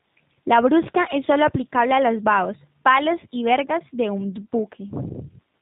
La brusca es solo aplicable a los baos, palos y vergas de un buque.